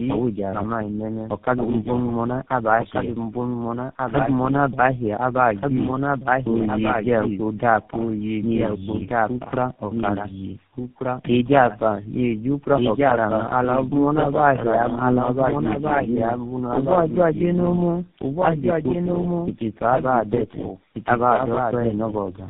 amme-ali-memme, awaa oji amapa, oka, buu-ni moona, aba-hie, abi moona aba-hie aba jui, yieji oda-apa, yieje ukro-okara, yieji, apa yieji ukro, okara amme, ala-bi moona, aba-hie, noon aba-dji-e-rrie-mme wuu, bua, ajua-jie nor mumu, abi ikwopu, epa-epa, aba-dee-efie,